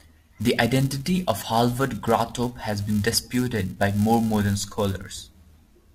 The identity of Hallvard Graatop has been disputed by more modern scholars.